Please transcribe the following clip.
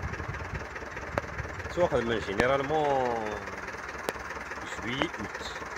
سوا خدمة جينيرالمون شوي اوت